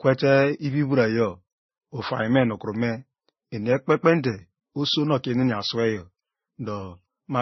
mikwete irivurayo ufame nukru me me eni ekperneni de oso nu okieneni aswiyo do ma